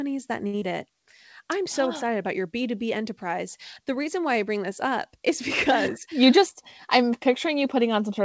companies that need it. I'm so excited about your B2B enterprise. The reason why I bring this up is because you just, I'm picturing you putting on some sort